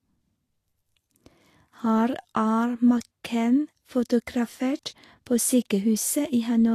Her er McCain fotografert på sykehuset i Hanoi